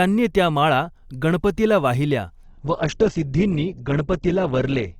त्यांनी त्या माळा गणपतीला वाहिल्या व अष्ट सिद्धींनी गणपतीला वरले.